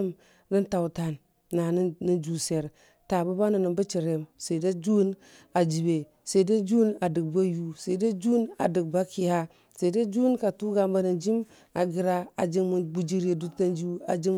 nən taʊ tan na nən ju swer, taabəba nənəm bə chərem swer da jʊwʊn a jəbe, swer da jun a dəgba yʊʊ, swer da jʊwʊn a dəfba kəya, swer da yʊwʊn ka tʊga bunhanjəm a gəra a jəmən bujiri a dʊtatanji yʊ, a jəgmən